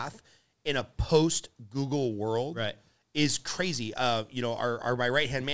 in a post Google world right. is crazy. Uh, you know, our, our my right hand man